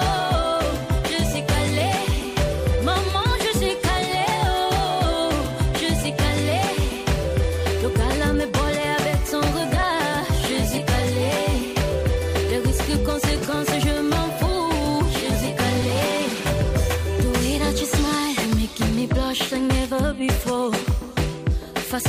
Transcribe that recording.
like never before. Façon